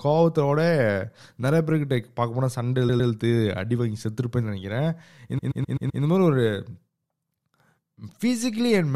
கோவத்தோட நிறைய பேர்கிட்ட பார்க்க போனால் சண்டை எழுத்து அடி வாங்கி செத்துருப்பேன்னு நினைக்கிறேன் இந்த மாதிரி ஒரு ஃபிசிக்கலி அண்ட்